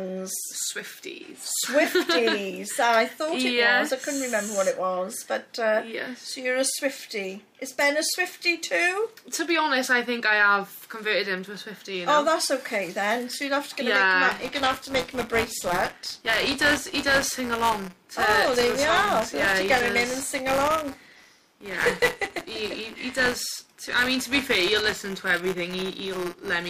Swifties. Swifties. I thought it yes. was. I couldn't remember what it was. But uh, yes. so you're a Swifty. Is Ben a Swifty too? To be honest, I think I have converted him to a Swifty. You oh, know? Oh, that's okay then. So you're have to gonna yeah. make him a, you're gonna have to make him a bracelet. Yeah, he does. He does sing along. To, oh, to the songs. are. We'll yeah, have to get does. him in and sing along. Yeah, he, he, he, does. I mean, to be fair, you will listen to everything. He, will let me